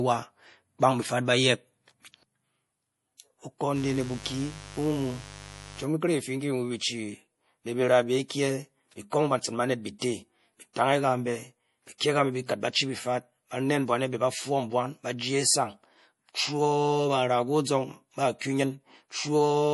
ewa ba'kpang byifat bay'ep, ōkundi ne' bukyi bu'mu-mu-ke. kere kyifi nkyi byi mu byi chi. be'byiraa'bé kŷe byi kong bacin banet byi ti byitange kan-bé. byi kye kan be-byiket ba-chi kyifat. ba'nen bwan ebe ba'fun bwan baja esang chwo. nang ba'rea ke ozung ba'ku nym. chwo